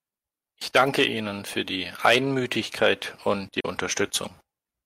Ich danke ihnen für die Einmütigkeit und die Unterstützung.